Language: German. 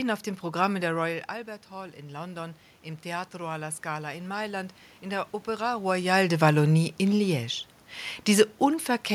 auf dem Programm in der Royal Albert Hall in London, im Teatro alla Scala in Mailand, in der Opera Royale de Wallonie in Liège. Diese unverkennbare